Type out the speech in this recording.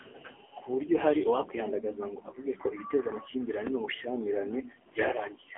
ku buryo hari uwakwihandagaza ngo avugeko ibiteza amakimbirane n’ubushyamirane byarangiye